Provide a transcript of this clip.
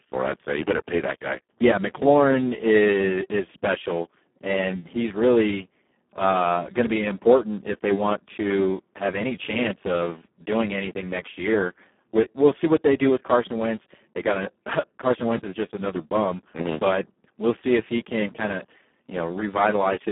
for. I'd say you better pay that guy. Yeah, McLaurin is is special, and he's really uh, going to be important if they want to have any chance of doing anything next year. We'll see what they do with Carson Wentz. They got a Carson Wentz is just another bum, mm-hmm. but we'll see if he can kind of you know revitalize his